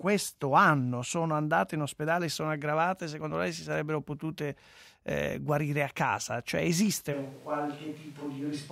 questo hanno, sono andate in ospedale, sono aggravate, secondo lei si sarebbero potute eh, guarire a casa? Cioè esiste un qualche tipo di